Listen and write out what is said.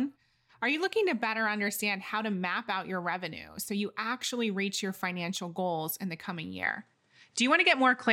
Are you looking to better understand how to map out your revenue so you actually reach your financial goals in the coming year? Do you want to get more